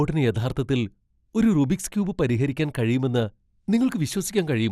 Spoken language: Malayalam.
യഥാർത്ഥത്തിൽ ഒരു റുബിക്സ് ക്യൂബ് പരിഹരിക്കാൻ കഴിയുമെന്ന് നിങ്ങൾക്ക് വിശ്വസിക്കാൻ കഴിയുമോ?